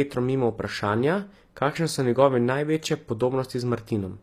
Petrom mimo vprašanja, kakšne so njegove največje podobnosti z Martinom.